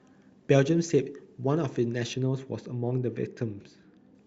Belgium said one of its nationals was among the victims